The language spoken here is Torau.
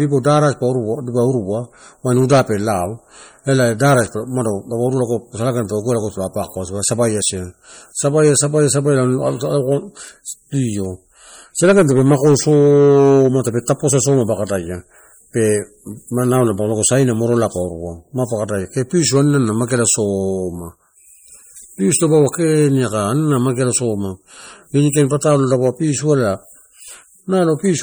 before darai goruo dipa irua wain lida tape lao ela dara otadapa irua ela saiagan dapa irua wain dappa apako, polo sa baiasia. Sabaia-sabaia-sabaia. Io salagun tape mako soma, tape taposa soma pakadaia pe manauia lago saina morolai poruo. Mapakadia kee pisu ani pe magea soma. Ppisu dapa kee ani aga mageala soma. Ini kain pataloai lago pisu ela, nalo pisu